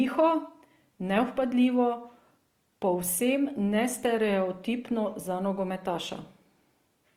Tiho, nevpadljivo, povsem nestereotipno za nogometaša.